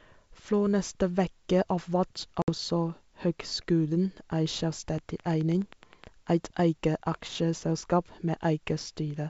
Frå neste veke av vert altså høgskulen ei sjølvstendig eining, eit eige aksjeselskap med eige styre.